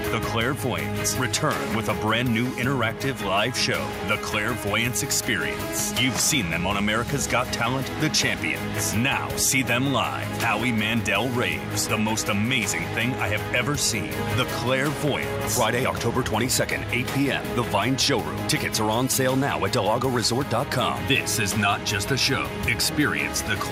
the Clairvoyants, return with a brand new interactive live show, The Clairvoyants Experience. You've seen them on America's Got Talent, The Champions. Now see them live. Howie Mandel raves, the most amazing thing I have ever seen. The Clairvoyants. Friday, October 22nd, 8 p.m., The Vine Showroom. Tickets are on sale now at DelLagoResort.com. This is not just a show. Experience The